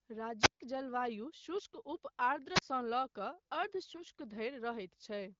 राज्यक जलवायु शुष्क उप आर्द्रसँ लऽ कऽ अर्ध शुष्क धरि रहैत छै।